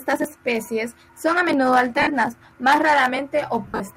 estas especies son a menudo alternas, más raramente opuestas.